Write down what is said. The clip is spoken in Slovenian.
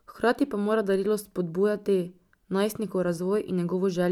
Hkrati pa mora darilo spodbujati najstnikov razvoj in njegovo